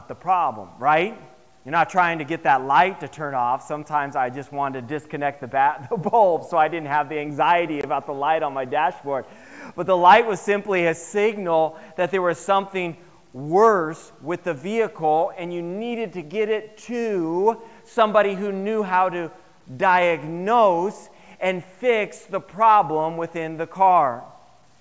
the problem, right? You're not trying to get that light to turn off. Sometimes I just wanted to disconnect the, bat, the bulb so I didn't have the anxiety about the light on my dashboard. But the light was simply a signal that there was something worse with the vehicle and you needed to get it to somebody who knew how to diagnose and fix the problem within the car.